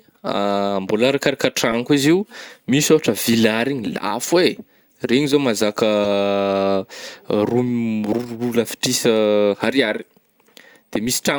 mbôla arakaraka tragno koa izy io misy ôhatra villa regny lafo eh, regny zao mazaka roa roa lavitrisa ariary, de misy tragno